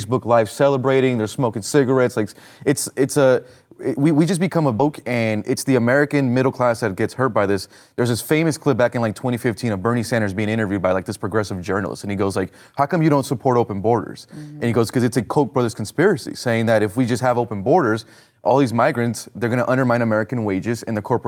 Facebook Live celebrating. They're smoking cigarettes. Like, it's it's a we, we just become a joke, and it's the American middle class that gets hurt by this. There's this famous clip back in like 2015 of Bernie Sanders being interviewed by like this progressive journalist, and he goes like, "How come you don't support open borders?" Mm-hmm. And he mm-hmm. goes, "Because it's a Koch brothers conspiracy, saying that if we just have open borders, all these migrants, they're going to undermine American wages and the